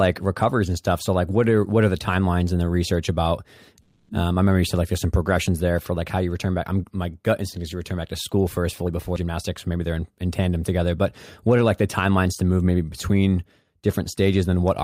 like recoveries and stuff. So like, what are what are the timelines in the research about? Um, I remember you said like there's some progressions there for like how you return back. I'm, my gut instinct is you return back to school first, fully before gymnastics. Maybe they're in, in tandem together. But what are like the timelines to move maybe between different stages? Then what